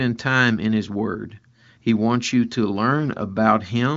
spend time in His Word. He wants you to learn about Him,